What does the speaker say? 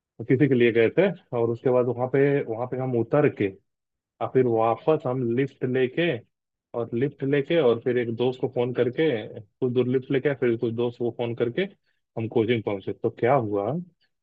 तो किसी के लिए गए थे और उसके बाद वहाँ पे वहाँ पे हम उतर के और फिर वापस हम लिफ्ट लेके और लिफ्ट लेके और फिर एक दोस्त को फोन करके कुछ दूर लिफ्ट लेके आए, फिर कुछ दोस्त को फोन करके हम कोचिंग पहुंचे तो क्या हुआ